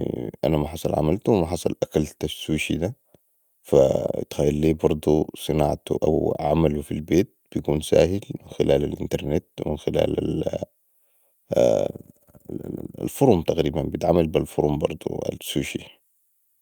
أنا ماحصل عملتو وماحصل أكلتو السوشي ده ف اتخيلي صناعتو او عملو في البيت بكون ساهل من خلال الإنترنت ومن خلال الفرم تقريبًا بتعمل بي الفرم برضو السوشي